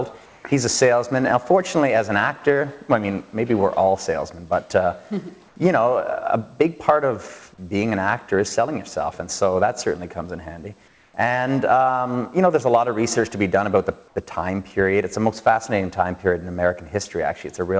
he's a salesman. Now, fortunately, as an actor, I mean, maybe we're all salesmen, but uh, you know, a big part of being an actor is selling yourself, and so that certainly comes in handy. And um, you know, there's a lot of research to be done about the, the time period. It's the most fascinating time period in American history, actually. It's a real,